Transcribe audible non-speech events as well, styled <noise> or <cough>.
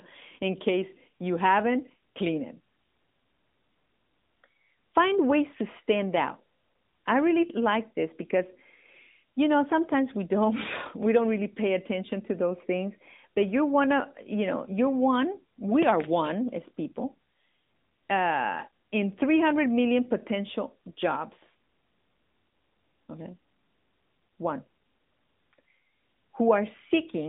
in case you haven't. Clean it. Find ways to stand out. I really like this because you know sometimes we don't <laughs> we don't really pay attention to those things but you're one of you know you're one we are one as people uh, in 300 million potential jobs okay one who are seeking